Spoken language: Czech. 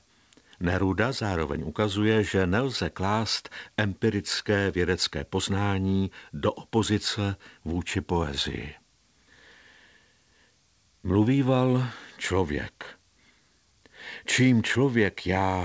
Neruda zároveň ukazuje, že nelze klást empirické vědecké poznání do opozice vůči poezii. Mluvíval člověk. Čím člověk já